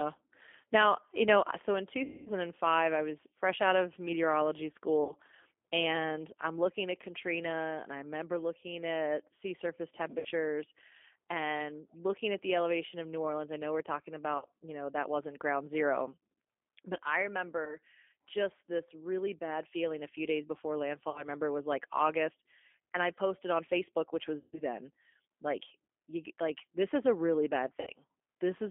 Now, you know, so in 2005, I was fresh out of meteorology school and I'm looking at Katrina and I remember looking at sea surface temperatures and looking at the elevation of New Orleans. I know we're talking about, you know, that wasn't ground zero, but I remember just this really bad feeling a few days before landfall. remember it was like August and I posted on Facebook, which was then, like, you like this is a really bad thing this is